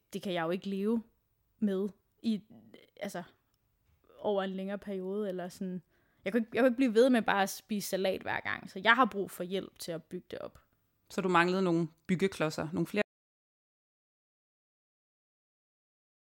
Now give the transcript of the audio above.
det, det kan jeg jo ikke leve med i, altså, over en længere periode, eller sådan. Jeg kunne, ikke, jeg kunne ikke blive ved med bare at spise salat hver gang, så jeg har brug for hjælp til at bygge det op. Så du manglede nogle byggeklodser, nogle flere